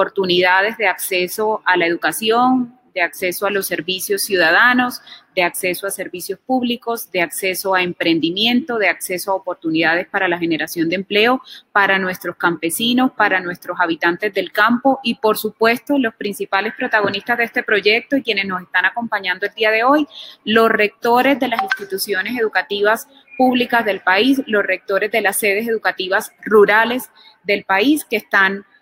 oportunidades de acceso a la educación, de acceso a los servicios ciudadanos, de acceso a servicios públicos, de acceso a emprendimiento, de acceso a oportunidades para la generación de empleo, para nuestros campesinos, para nuestros habitantes del campo y, por supuesto, los principales protagonistas de este proyecto y quienes nos están acompañando el día de hoy, los rectores de las instituciones educativas públicas del país, los rectores de las sedes educativas rurales del país que están